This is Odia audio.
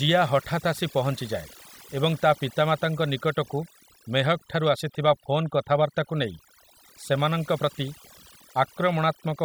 ଜିୟା ହଠାତ୍ ଆସି ପହଞ୍ଚିଯାଏ ଏବଂ ତା ପିତାମାତାଙ୍କ ନିକଟକୁ ମେହକ୍ ଠାରୁ ଆସିଥିବା ଫୋନ କଥାବାର୍ତ୍ତାକୁ ନେଇ ସେମାନଙ୍କ ପ୍ରତି ଆକ୍ରମଣାତ୍ମକ